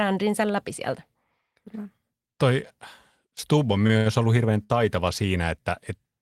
brändinsä läpi sieltä. Kyllä. Toi Stub on myös ollut hirveän taitava siinä, että, että